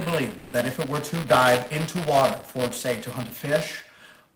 believe that if it were to dive into water for, say, to hunt a fish,